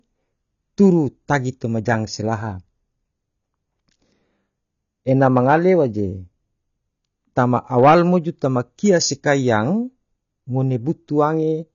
turu tagi tema jang se laha ena mangale waje tama awal moju tama kia se kai yang ngone butu wange